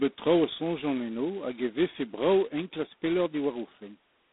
traoù a soñjan enno hag a vefe brav enklask pelloc'h diwar o fenn,